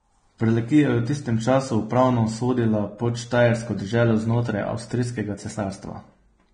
Prlekija je v tistem času upravno sodila pod Štajersko deželo znotraj Avstrijskega cesarstva.